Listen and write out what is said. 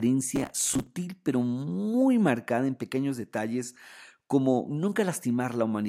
diferencia sutil pero muy marcada en pequeños detalles como nunca lastimar la humanidad